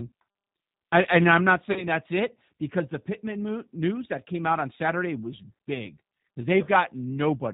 I, and I'm not saying that's it because the Pittman mo- news that came out on Saturday was big because they've sure. got nobody.